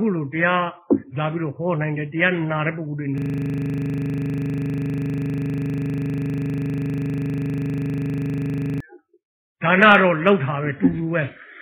ခုလိုတရားလာပြီးတော့ဟောနိုင်တယ်တရားနာတဲ့ပုဂ္ဂိုလ်တွေဒါနတော့လှုပ်တာပဲတူတူပဲ